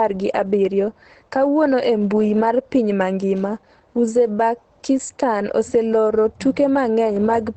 gi abiriyo. Kawuono e mbui mar piny mangima: Uzbekistan oseloro tuke mang’eny mag